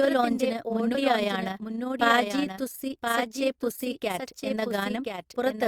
ചിത്രത്തിന്റെ ഓഡിയോ ലോഞ്ചിന് മുന്നോടിയായാണ് Paaji Tussi such a pussy cat എന്ന ഗാനം